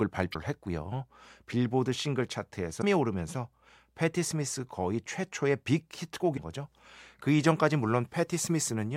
발표를 했고요. 빌보드 싱글 차트에서 오르면서 패티 스미스 거의 최초의 빅 히트곡이 거죠. 그 이전까지 물론 패티 스미스는요,